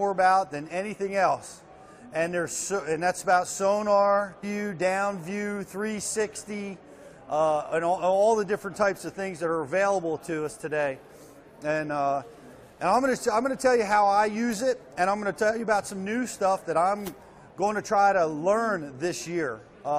about than anything else, and, there's so, and that's about sonar, view, down view, 360, uh, and all, all, the different types of things that are available to us today. And uh, and I'm going to I'm going to tell you how I use it, and I'm going to tell you about some new stuff that I'm going to try to learn this year, uh,